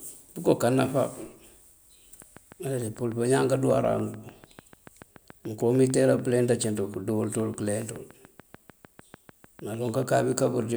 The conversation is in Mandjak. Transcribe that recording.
pooko ká náfá pël bañaan káanduwáran nul. Mëënko umintera pëlenţ acíintú këënduwul ţël këëlenţël. Náloŋ ká kábëţ